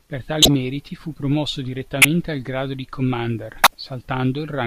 Per tali meriti fu promosso direttamente al grado di commander, saltando il rango